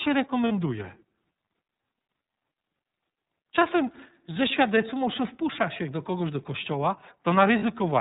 cię rekomenduje? Czasem ze świadectwem owszem wpuszcza się do kogoś do kościoła, to na ryzyko